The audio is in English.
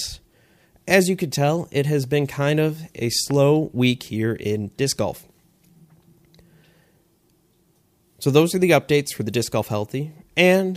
As you could tell, it has been kind of a slow week here in disc golf. So those are the updates for the Disc Golf Healthy and